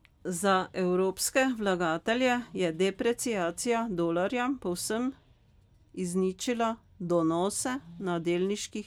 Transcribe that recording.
Za evropske vlagatelje je depreciacija dolarja povsem izničila donose na delniških